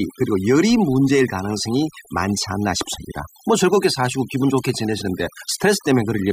그리고 열이 문제일 가능성이 많지 않나 싶습니다. 뭐 즐겁게 사시고 기분 좋게 지내시는데 스트레스 때문에 그럴 일은